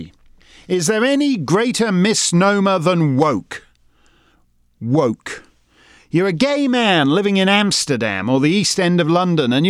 is there any greater misnomer than woke? Woke. You're a gay man living in Amsterdam or the East End of London, and